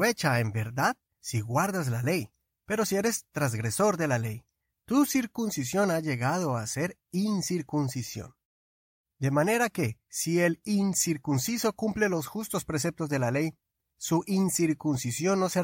aprovecha, en verdad, si guardas la ley, pero si eres transgresor de la ley, tu circuncisión ha llegado a ser incircuncisión. De manera que, si el incircunciso cumple los justos preceptos de la ley, ¿su incircuncisión no será